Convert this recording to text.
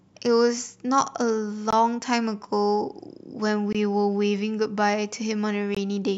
it was not a long ago when we were waving goodbye to him on a rainy